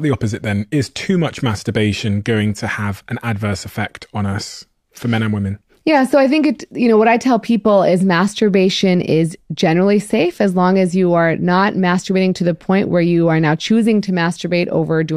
the opposite then? Is too much masturbation going to have an adverse effect on us for men and women? Yeah, so I think it, you know, what I tell people is masturbation is generally safe as long as you are not masturbating to the point where you are now choosing to masturbate over